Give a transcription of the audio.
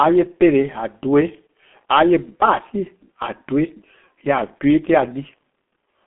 :a 'ye 'peleh :a dhen-eh, :mor :a 'ye :bhasi' :a dhen-eh, :yee' :a dhen 'de :a di-ih,